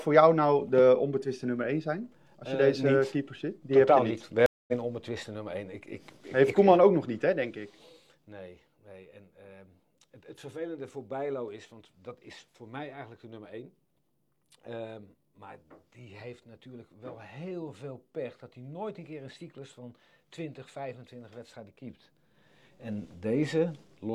voor jou nou de onbetwiste nummer 1 zijn? Als je eh, deze niet, keeper ziet? Die totaal heb je niet. We hebben geen onbetwiste nummer 1. Ik, ik, ik, Heeft Koeman ook nog niet, hè, denk ik? Nee, nee. En ehm, het, het, vervelende voor Bijlo is, want dat is voor mij eigenlijk de nummer 1. Um, ehm, maar die heeft natuurlijk wel heel veel pech dat hij nooit een keer een cyclus van 20, 25 wedstrijden keept. En deze, los